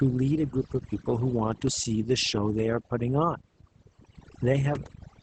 to lead a group of people who want to see the show they are putting on. They have